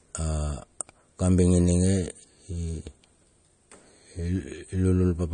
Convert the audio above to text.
a kambing ininge i lulul papauk